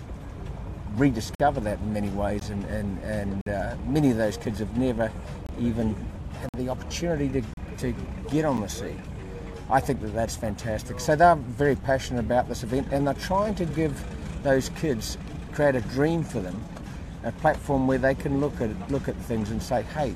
rediscover that in many ways. And, and, and uh, many of those kids have never even had the opportunity to, to get on the sea. I think that that's fantastic. So they're very passionate about this event and they're trying to give those kids, create a dream for them, a platform where they can look at look at things and say, hey,